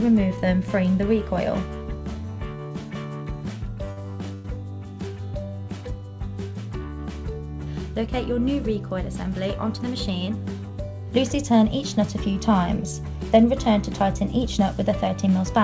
remove them, freeing the recoil. Locate your new recoil assembly onto the machine Loosely turn each nut a few times, then return to tighten each nut with a 13mm